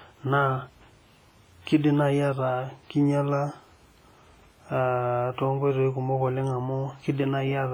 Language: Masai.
kidim nai ataa kinyala tonkoitoi kumok amu